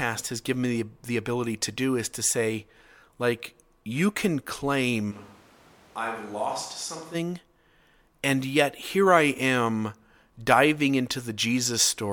has given me the, the ability to do is to say, like, you can claim I've lost something, and yet here I am diving into the Jesus